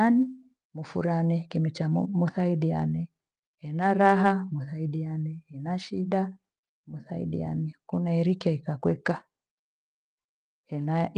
mifuranye kindochamo- muthaidiane ena raha nathaidiane ena shida mthaidiane. Kunairikia kakuka ena